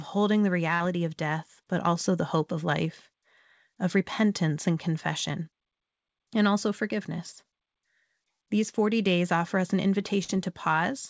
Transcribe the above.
holding the reality of death, but also the hope of life, of repentance and confession, and also forgiveness. These 40 days offer us an invitation to pause,